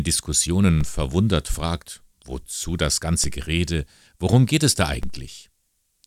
Diskussionen verwundert fragt, wozu das ganze Gerede, worum geht es da eigentlich?